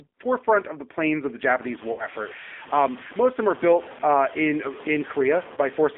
the forefront of the planes of the Japanese war effort. Um, most of them are built uh, in in Korea by forced